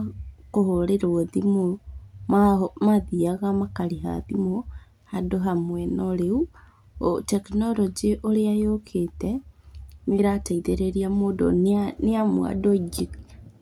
kũhũrĩrwo thimũ, mathiaga makarĩha thimũ handũ hamwe no rĩu, tekinoronjĩ ũrĩa yũkĩte nĩĩrateithĩrĩria mũndũ nĩamu andũ aingĩ